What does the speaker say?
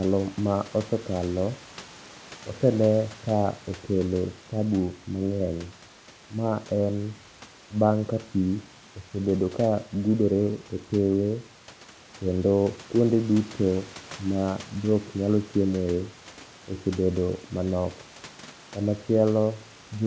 ndalo ma osekalo osene ka okelo tabu mang'eny maen bang' ka pi osebedo kagudore e pewe kendo kuonde duto ma dhok nyalo chieme osebedo manok. Kamachielo,